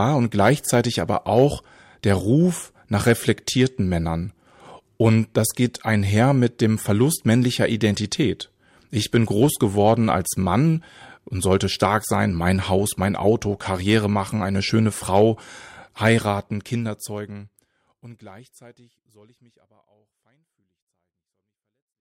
da und gleichzeitig aber auch der Ruf nach reflektierten Männern. Und das geht einher mit dem Verlust männlicher Identität. Ich bin groß geworden als Mann und sollte stark sein, mein Haus, mein Auto, Karriere machen, eine schöne Frau, heiraten, Kinder zeugen. Und gleichzeitig soll ich mich aber auch feinfühlig zeigen, ich soll mich verletzlich